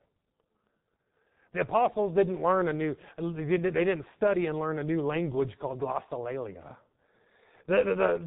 The apostles didn't learn a new, they didn't study and learn a new language called glossolalia. The, the,